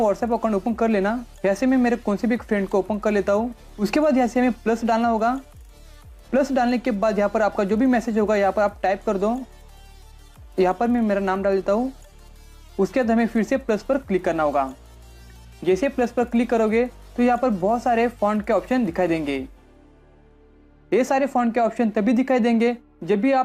WhatsApp account open कर लेना यहाँ से मैं मेरे कौन से भी फ्रेंड को ओपन कर लेता हूँ उसके बाद यहाँ से हमें प्लस डालना होगा प्लस डालने के बाद यहाँ पर आपका जो भी मैसेज होगा यहाँ पर आप टाइप कर दो यहाँ पर मैं मेरा नाम डाल देता हूँ उसके बाद हमें फिर से प्लस पर क्लिक करना होगा जैसे प्लस पर क्लिक करोगे तो यहाँ पर बहुत सारे फॉन्ट के ऑप्शन दिखाई देंगे ये सारे फॉन्ट के ऑप्शन तभी दिखाई देंगे जब भी आप